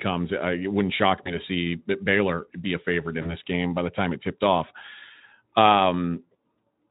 comes, I, it wouldn't shock see Baylor be a favorite in this game by the time it tipped off. Um,